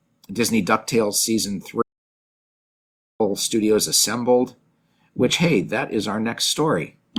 Disney DuckTales Season 3, Marvel Studios Assembled, which, hey, that is our next story.